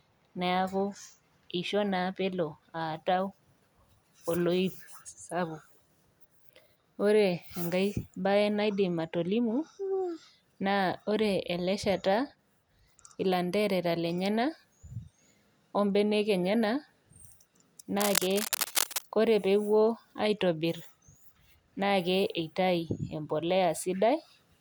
neaku isho naa pelo aatau oloip sapuk ore enkae bae naidim atolimu naa ore ele shata ilanterera lenyenak ombenek enyena naake kore peepuo aitobirr naake eitai empoleya sidai